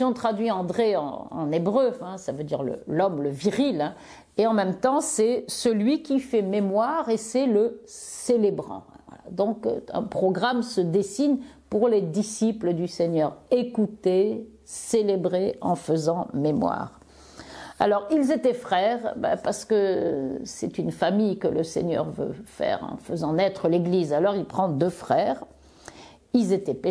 on traduit André en, hébreu, ça veut dire l'homme, le, viril, et en même temps c'est celui qui fait mémoire et c'est le célébrant. Donc euh, un programme se dessine pour les disciples du Seigneur. Écoutez, célébrer en faisant mémoire. Alors, ils étaient frères bah, parce que c'est une famille que le Seigneur veut faire en faisant naître l'Église. Alors, il prend deux frères. Ils étaient